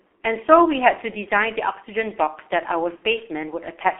and so we had to design the oxygen box that our spaceman would attach